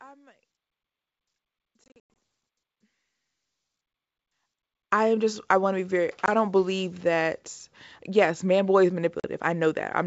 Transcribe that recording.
Um, to, I am just. I want to be very. I don't believe that. Yes, man, boy is manipulative. I know that. I'm